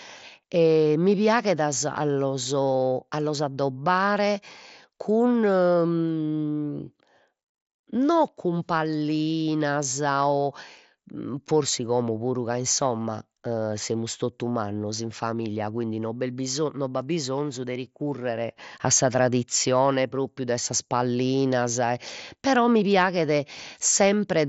e mi piaghet a sa a los a los addobbare cun non cun pallinas forsi como puru ca insomma e semus totu mannos in familia quindi non b'est non b'at bisonzu de recurrer a sa tradizione propriu de sas pallinas però mi piaghet sempre